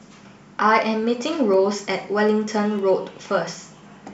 I am meeting Rose at Wellington Road first